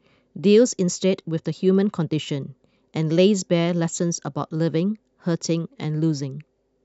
deals instead with the human condition and lays bare lessons about living hurting and losing